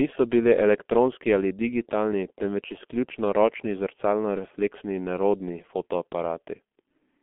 niso bili elektronski ali digitalni, temveč izključno ročni zrcalnorefleksni, nerodni fotoaparati.